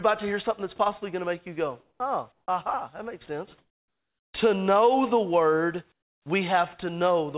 about to hear something that's possibly going to make you go, oh, aha, that makes sense. To know the Word, we have to know the